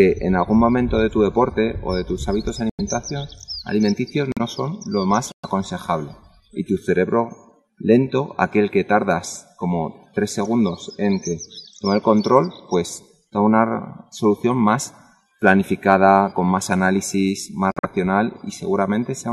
que en algún momento de tu deporte o de tus hábitos alimenticios, no son lo más aconsejable. Y tu cerebro lento, aquel que tardas como tres segundos en tomar el control, pues da una solución más planificada, con más análisis, más racional y seguramente sea